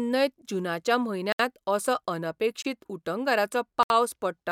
चेन्नयंत जूनाच्या म्हयन्यांत असो अनपेक्षीत उटंगारांचो पावस पडटना